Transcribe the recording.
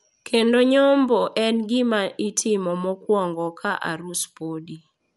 Kendo nyombo en gima itimo mokwongo ka arus podi.